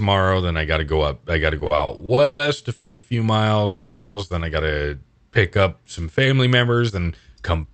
tomorrow. Then I got to go up. I got to go out west a few miles. Then I got to pick up some family members. Then come